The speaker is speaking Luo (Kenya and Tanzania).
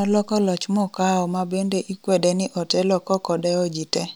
Noloko loch mokao ma bende ikwede ni otelo kokodeo ji te